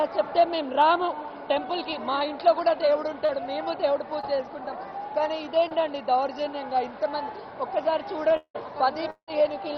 చెప్తే మేము రాము టెంపుల్ కి మా ఇంట్లో కూడా దేవుడు ఉంటాడు మేము దేవుడు పూజ చేసుకుంటాం కానీ ఇదేంటండి దౌర్జన్యంగా ఇంతమంది ఒక్కసారి చూడండి పది పదిహేను